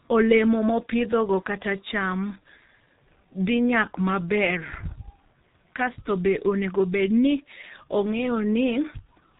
olemo mopidho go kata acham dhi nyak maber kasto be onego bed ni ong'eyo ni